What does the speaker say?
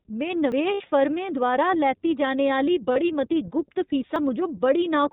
में नवेश फर्में द्वारा लैती जाने आह्‌ली बड़ी मती गुप्त फीसा मूजब बड़ी